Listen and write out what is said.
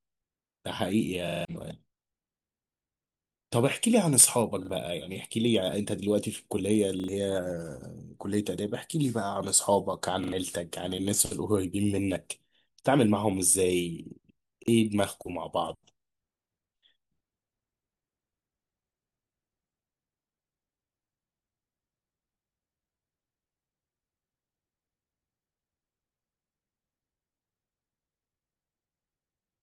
ده حقيقي يعني طب احكي لي عن اصحابك بقى يعني احكي لي ع- انت دلوقتي في الكلية اللي هي كلية آداب احكي لي بقى عن اصحابك عن عيلتك عن الناس القريبين منك بتتعامل معاهم ازاي ايه دماغكم مع بعض